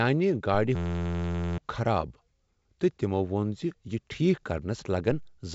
میٛانہ گاڑ خراب تہٕ تمو ووٚن ز یہ ٹھیک کرنس لگن